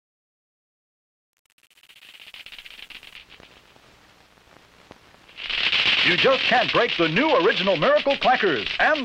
Klackers. You just can't break the new original Miracle Klackers, and